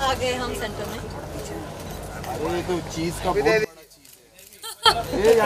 आ गए हम सेंटर में तो चीज का बहुत बड़ा चीज है ये